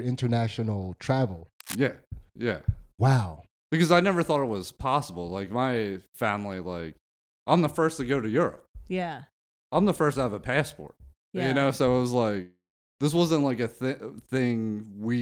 international travel. Yeah, yeah. Wow. Because I never thought it was possible. Like, my family, like, I'm the first to go to Europe. Yeah. I'm the first to have a passport. Yeah. You know, so it was like this wasn't like a th- thing we